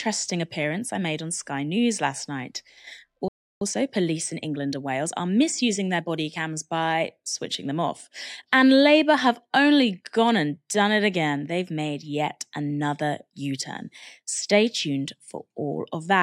interesting appearance I made on Sky News last night. Also, police in England and Wales are misusing their body cams by switching them off. And Labour have only gone and done it again. They've made yet another U turn. Stay tuned for all of